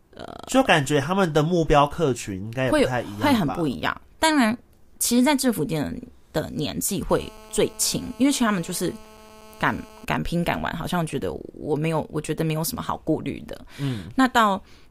呃，就感觉他们的目标客群应该有不太一样会很不一样。当然，其实在制服店的年纪会最轻，因为其实他们就是。敢敢拼敢玩，好像觉得我没有，我觉得没有什么好顾虑的。嗯，那到